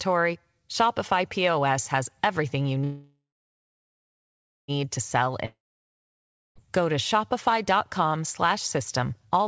inventory, Shopify POS has everything you need to sell in Go to shopify.com/system all